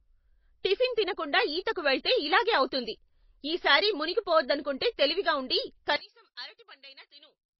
Tiffin తినకుండా ఈతకు వెళ్తే ఇలాగే అవుతుంది. ఈసారి మునిగిపోవద్దనుకుంటే తెలివిగా ఉండి, కనీసం అరటిపండైనా తిను.